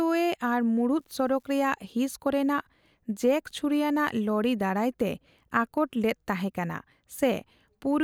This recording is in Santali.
ᱟᱨ ᱢᱩᱬᱩᱛ ᱥᱚᱲᱚᱠ ᱨᱮᱭᱟᱜ ᱦᱤᱸᱥ ᱠᱚᱨᱮᱱᱟᱜ ᱡᱮᱠᱼᱪᱷᱩᱨᱤᱟᱱᱟᱜ ᱞᱚᱨᱤ ᱫᱟᱨᱟᱭ ᱛᱮ ᱟᱠᱚᱴ ᱞᱮᱫ ᱛᱟᱦᱮᱸ ᱠᱟᱱᱟ ᱥᱮ